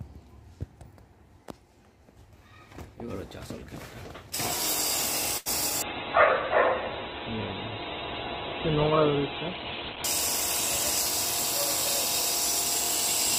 এবার হচ্ছে আসল খেলাটা কি নোংরা বেরোচ্ছে